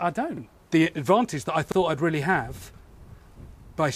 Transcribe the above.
I don't. The advantage that I thought I'd really have by